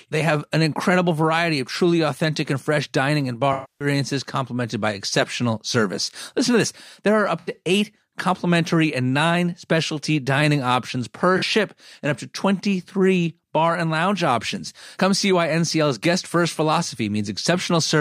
They have an incredible variety of truly authentic and fresh dining and bar experiences complemented by exceptional service. Listen to this. There are up to eight complimentary and nine specialty dining options per ship and up to 23 bar, and lounge options. Come see why NCL's guest first philosophy means exceptional